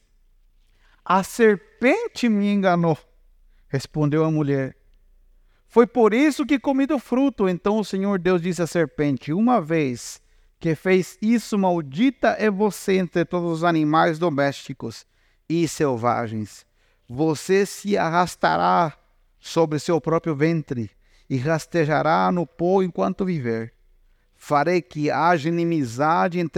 A serpente me enganou Respondeu a mulher: Foi por isso que comi do fruto. Então o Senhor Deus disse à serpente: Uma vez que fez isso, maldita é você entre todos os animais domésticos e selvagens. Você se arrastará sobre seu próprio ventre e rastejará no pó enquanto viver. Farei que haja inimizade entre